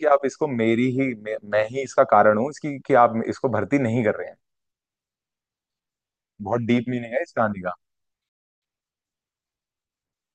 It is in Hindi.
कि आप इसको मेरी ही मैं, मैं ही इसका कारण हूँ इसकी कि आप इसको भर्ती नहीं कर रहे हैं बहुत डीप मीनिंग है इस कहानी का